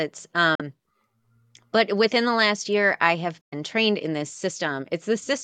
Um, but within the last year, I have been trained in this system. It's the system